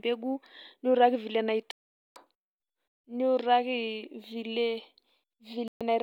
empeku ,niutaki vila naitook ,niutaki vile vile